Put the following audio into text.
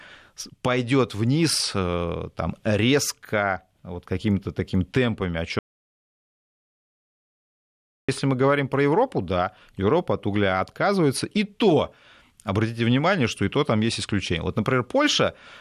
пойдет вниз э, там, резко вот какими-то такими темпами, о чем если мы говорим про Европу, да, Европа от угля отказывается, и то, обратите внимание, что и то там есть исключение. Вот, например, Польша,